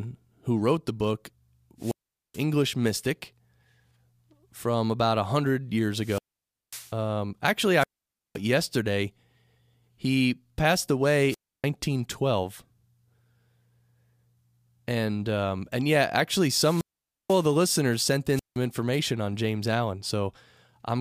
who wrote the book, English mystic from about 100 years Um, actually, yesterday he passed away 1912. And um, and yeah, actually, listeners sent in information on James Allen, so I'm